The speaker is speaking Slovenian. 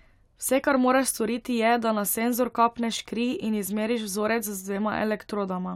Vse, kar moraš storiti, je, da na senzor kapneš kri in izmeriš vzorec z dvema elektrodama.